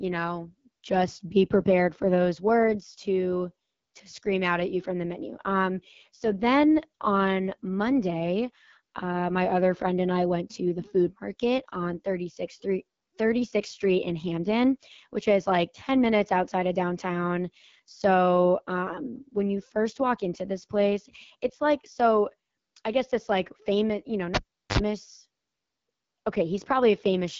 You know, just be prepared for those words to to scream out at you from the menu. Um, so then on Monday, uh, my other friend and I went to the food market on 36th Street, 36th Street in Hampden, which is like 10 minutes outside of downtown. So um, when you first walk into this place, it's like, so I guess this like famous, you know, not famous. Okay, he's probably a famous